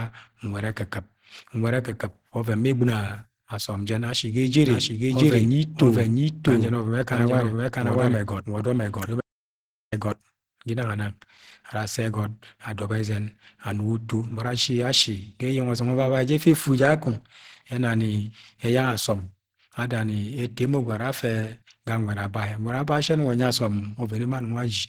nwẹd ekɨ̃kɨ̃p nwed ekɨ̃kɨ̃p bẹ egbɨ̃no asọm jẹn ash ga ejere ọvẹn yẹ ito ganjẹ ọvẹn yẹ ekana warẹ wa odọmẹ ẹgọ too ọdọm egọt ginang anang, assẹ ẹ gọt adọ bọ ẹzẹn, anugo utu but asi, asi eyeng ọzẹng ọvavai jẹ. Ẹfẹ efu je kakọng ena eyak asọm adani ẹtọ emo gwud ara afe ga nwed aba ẹ nwed ababe asi ẹnọng unyi asom ọvẹn yẹ emo anong aji